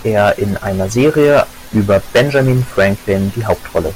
er in einer Serie über Benjamin Franklin die Hauptrolle.